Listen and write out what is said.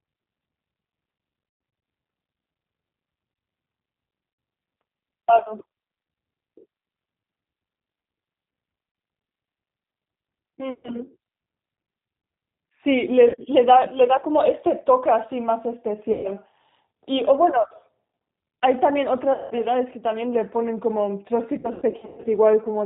Claro. Ujú. Sí, le, le da, le da como este toque así más especial. Y o bueno, Hay también otras variedades que también le ponen como trocitos pequeños, igual como